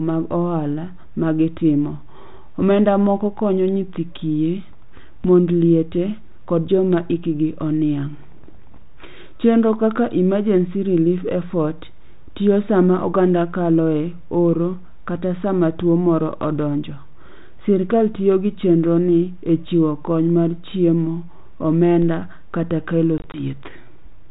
mag ohala magitimo. Omenda moko konyo nyithi kiye, mond liete kod joma hikgi oniang'. Chenro kaka emergency relief effort tiyo sama oganda kalo e oro kata sama tuo moro odonjo. Sirkal tiyo gi chenroni e chiwo kony mar chiemo, omenda kata kelo thieth omenda